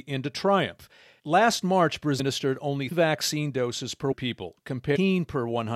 into triumph. Last March, Brazil administered only vaccine doses per people, compared 18 per 100